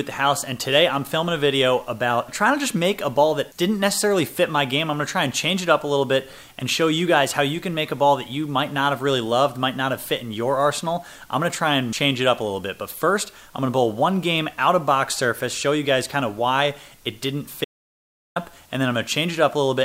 with the house and today I'm filming a video about trying to just make a ball that didn't necessarily fit my game. I'm gonna try and change it up a little bit and show you guys how you can make a ball that you might not have really loved, might not have fit in your arsenal. I'm gonna try and change it up a little bit, but first I'm gonna bowl one game out of box surface, show you guys kind of why it didn't fit lineup. And then I'm gonna change it up a little bit